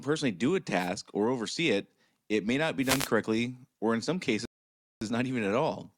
personally do a task or oversee it, it may not be done correctly or in some cases not even at all.